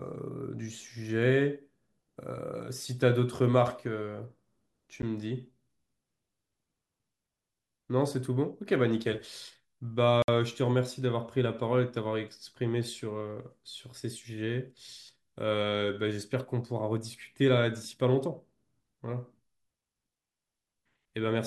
euh, du sujet. Euh, si tu as d'autres remarques, euh, tu me dis. Non, c'est tout bon? Ok, bah nickel. Bah, je te remercie d'avoir pris la parole et de t'avoir exprimé sur, euh, sur ces sujets. Euh, bah, j'espère qu'on pourra rediscuter là d'ici pas longtemps. Voilà. Et ben merci